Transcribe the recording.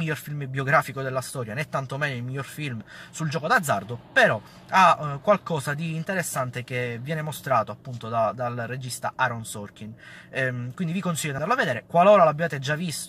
miglior film biografico della storia né tantomeno il miglior film sul gioco d'azzardo però ha eh, qualcosa di interessante che viene mostrato appunto da, dal regista Aaron Sorkin ehm, quindi vi consiglio di andarlo a vedere qualora l'abbiate già visto